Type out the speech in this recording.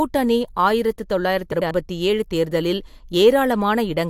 இக்கூட்டணி ஆயிரத்து தொள்ளாயிரத்து அறுபத்து ஏழு தேர்தலில் ஏராளமான